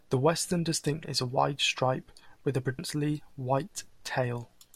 The western distinction is a wide stripe, with a predominantly white tail.